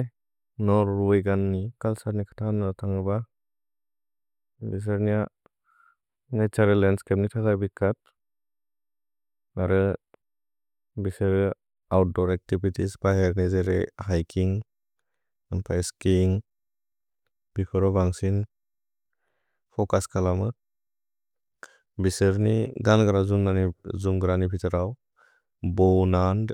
Norwegian नि कल्सर्नि कत हनु अतन्ग ब बिसेर्निअ नतुरल् लन्द्स्चपे नि तज बिकब्। भर बिसेर्निअ ओउत्दूर् अच्तिवितिएस् प हेर्नेजे रे हिकिन्ग् अन्प ए स्कीन्ग्। भिफोरो बन्सिन् फोकस् कलम बिसेर्निअ गन्गर जुन्दनि जुन्द्ग्रनि फितरौ बोनन्द्